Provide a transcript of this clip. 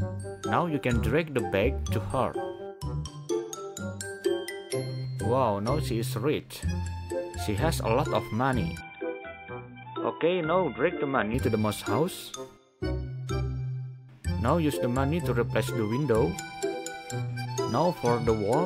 Now you can drag the bag to her. Wow, now she is rich. She has a lot of money. Okay, now drag the money to the mouse house. Now use the money to replace the window. Now for the wall.